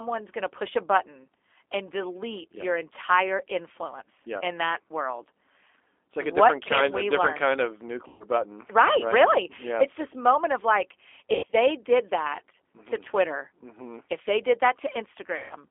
someone's going to push a button and delete yeah. your entire influence yeah. in that world. It's like a different kind, a different learn? kind of nuclear button. Right, right? really. Yeah. It's this moment of like, if they did that mm-hmm. to Twitter, mm-hmm. if they did that to Instagram,